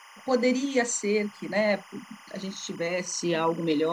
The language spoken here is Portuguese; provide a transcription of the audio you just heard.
poderia ser que né, a gente tivesse algo melhor,